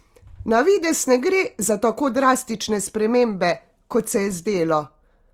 Navidez ne gre za tako drastične spremembe, kot se je zdelo?